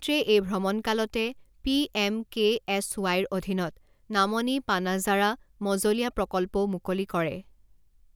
এই ভ্ৰমণকালতে P M K S ৱাইৰ অধীনত নামনি পানাজাৰা মজঁলীয়া প্ৰকল্পও মুকলি কৰে।